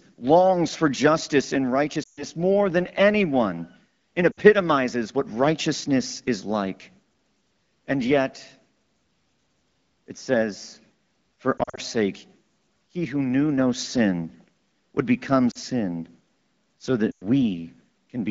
longs for justice and righteousness more than anyone and epitomizes what righteousness is like. And yet, it says, For our sake, he who knew no sin would become sin so that we can be